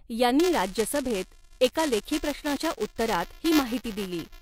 यांनी राज्यसभेत एका लेखी प्रश्ऩाच्या उत्तरात ही माहिती दिली.